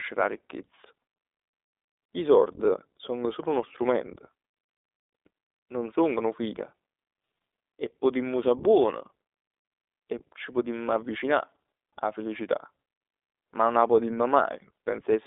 d' 'a ricchezza. 'E sord so sul nu strument. Nun song nu fine. 'E putimm usà buon. E c' putimm avvicinà 'a felicità. Ma nun 'a putimm maje pensà 'e